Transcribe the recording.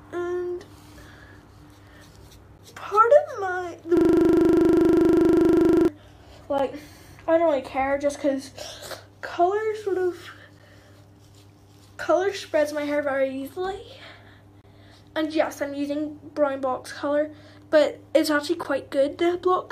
Like, I don't really care just because color sort of, color spreads my hair very easily. And yes, I'm using brown box color, but it's actually quite good, the box,